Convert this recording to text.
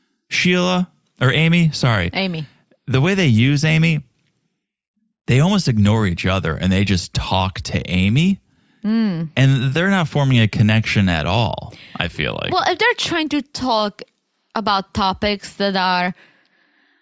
Sheila or Amy, sorry. Amy. The way they use Amy, they almost ignore each other and they just talk to Amy. Mm. And they're not forming a connection at all, I feel like. Well, if they're trying to talk about topics that are